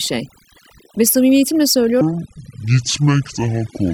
şey. Ve samimiyetimle söylüyorum gitmek daha kolay.